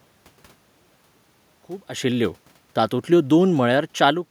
गोंयांत कानडी राज्यसत्ता खूब आशिल्ल्यो, तातुंतल्यो दोन म्हळ्यार चालुक्य